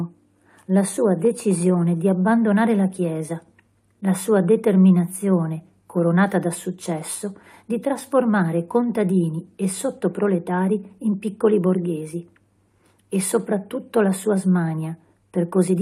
la sua decisione di abbandonare la Chiesa, la sua determinazione coronata da successo, di trasformare contadini e sottoproletari in piccoli borghesi. E soprattutto la sua smania, per così